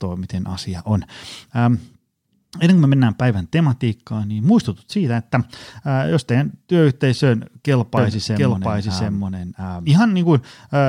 miten asia on. Ähm, Ennen kuin me mennään päivän tematiikkaan, niin muistutut siitä, että ää, jos teidän työyhteisöön kelpaisi semmoinen ää, ihan niin kuin, ää,